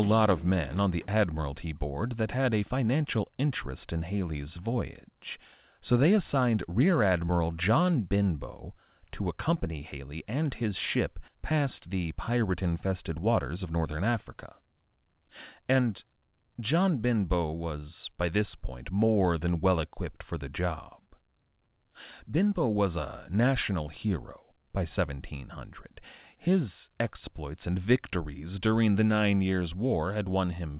lot of men on the Admiralty Board that had a financial interest in Halley's voyage, so they assigned Rear Admiral John Benbow to accompany Halley and his ship past the pirate infested waters of northern Africa. And John Benbow was, by this point, more than well equipped for the job. Benbow was a national hero by 1700. His exploits and victories during the Nine Years' War had won him